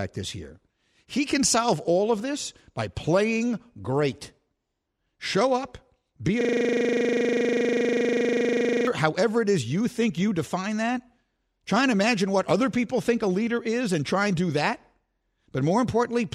this year. He can solve all of this by playing great. Show up, be it however it is you think you define that. Try and imagine what other people think a leader is and try and do that. But more importantly,